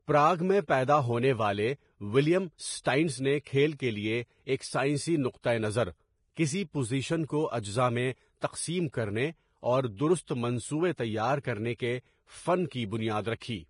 Prague میں پیدا ہونے والے ولہیلم اسٹائنٹز نے کھیل کے لیے ایک سائنسی نقطہ نظر، کسی پوزیشن کو اجزاء میں تقسیم کرنے اور درست منصوبے تیار کرنے کے فن کی بنیاد رکھی۔